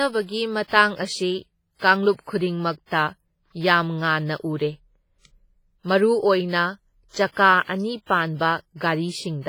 ꯀꯥꯟꯅꯕꯒꯤ ꯃꯇꯥꯡ ꯑꯁꯤ ꯀꯥꯡꯂꯨꯞ ꯈꯨꯗꯤꯡꯃꯛꯇ ꯌꯥꯝ ꯉꯥꯟꯅ ꯎꯔꯦ, ꯃꯔꯨ ꯑꯣꯏꯅ ꯆꯀꯥ ꯑꯅꯤ ꯄꯥꯟꯕ ꯒꯥꯔꯤꯁꯤꯡꯗ꯫